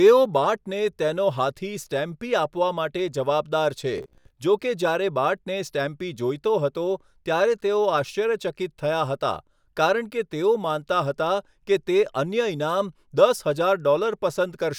તેઓ બાર્ટને તેનો હાથી સ્ટેમ્પી આપવા માટે જવાબદાર છે, જોકે જ્યારે બાર્ટને સ્ટેમ્પી જોઈતો હતો ત્યારે તેઓ આશ્ચર્યચકિત થયા હતા, કારણ કે તેઓ માનતા હતા કે તે અન્ય ઇનામ, દસ હજાર ડોલર પસંદ